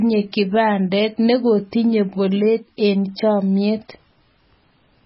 kibandet nekotinye polet eng chamiet.